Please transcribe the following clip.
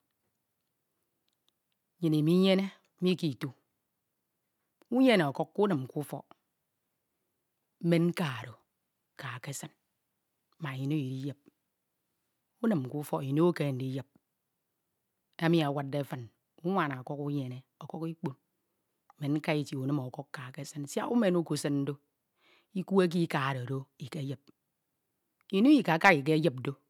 nnyin iminyene mi ke itu, unyene ọkuk kunim ke ufọk, men ka do ka kesin mak ikpo idiyip. Unim kifok ino ekeme ndiyip, emi awudde fin unwana ọkuk unyene ikpon, men kq itie unim ọkuk kakesin, umen ukesin do ikwe eke ikade ikeyip, ino ikaka ikuyip do,